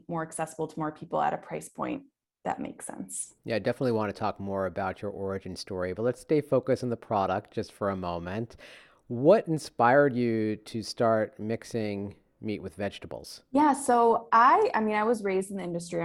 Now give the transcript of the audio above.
more accessible to more people at a price point that makes sense. Yeah, I definitely want to talk more about your origin story, but let's stay focused on the product just for a moment. What inspired you to start mixing meat with vegetables? Yeah, so I I mean I was raised in the industry.